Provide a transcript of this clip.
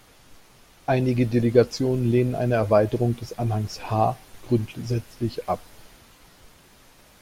Einige Delegationen lehnen eine Erweiterung des Anhangs H grundsätzlich ab.